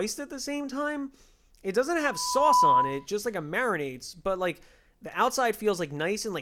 at the same time. It doesn't have sauce on it, just like a marinades, but like the outside feels like nice and